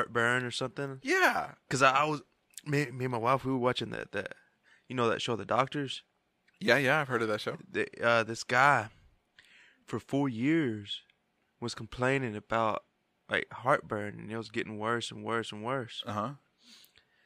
heartburn or something. Yeah. Because I, I, was me, me and my wife we were watching that that you know that show The Doctors. Yeah, yeah, I've heard of that show. The, uh, this guy for four years was complaining about like heartburn and it was getting worse and worse and worse. Uh huh